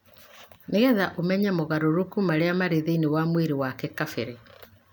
nĩ getha ũmenye mogarũrũku marĩa marĩ thĩinĩ wa mwĩrĩ wake kabere.